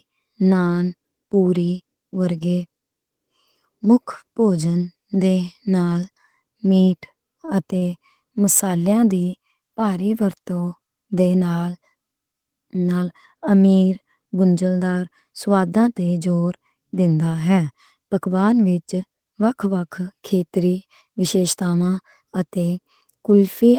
اݨلی ورجے مکسپوزنگ تھےݨو میج تا تھے موںسے لئی پاریفتو بیݨݨا امز وݨ تھا لسوا تے تھوڈے تھا ہے بک من میٹھا مکا وکا کے پرِمِشی سسٹم اَتے وُفیتھے